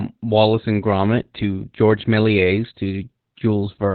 Wallace and Gromit to George Méliès to Jules